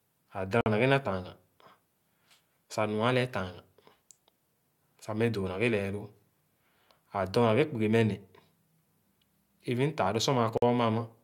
ã dãnã na tããghãn sah meh dõõ na ghe lɛɛ lõõ. Ã dɔ̃n na ghe kpugi meh neh. Even tãã lõ sor mãã kɔr maa ma,